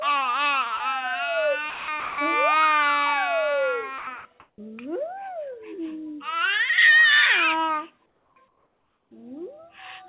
Ah!